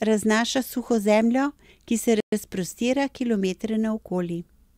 raznaša suho zemljo, ki se razprostira kilometre naokoli.